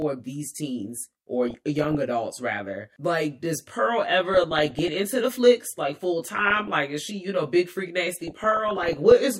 these teens or young adults rather. Like, does Pearl ever like get into the flicks like full time? Like, is she, you know, big freak nasty Pearl? Like, what is